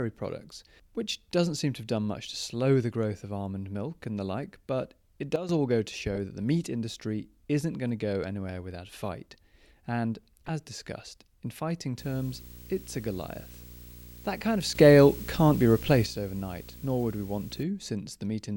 products, which doesn't seem to have done much to slow the growth of almond milk and the like, but it does all go to show that the meat industry isn't going to go anywhere without a fight. And, as discussed, in fighting terms, it's a Goliath. That kind of scale can't be replaced overnight, nor would we want to, since the meat